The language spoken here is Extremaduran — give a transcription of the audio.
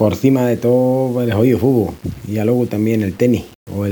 Porcima de tó, el hoíu fubu i alogu tamién el teni o el